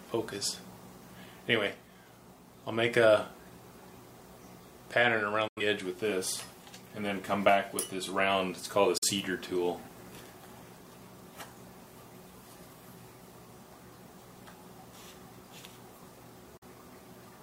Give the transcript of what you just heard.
focus. Anyway, I'll make a pattern around the edge with this and then come back with this round, it's called a seeder tool.